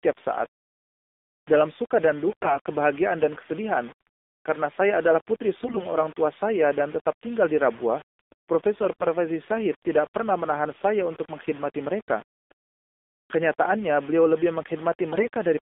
setiap saat dalam suka dan duka, kebahagiaan dan kesedihan. Karena saya adalah putri sulung orang tua saya dan tetap tinggal di Rabwa, Profesor Pervezi Sahib tidak pernah menahan saya untuk mengkhidmati mereka. Kenyataannya, beliau lebih mengkhidmati mereka daripada